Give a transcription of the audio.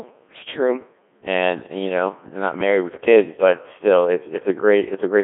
It's true. And you know, not married with kids, but still, it's it's a great it's a great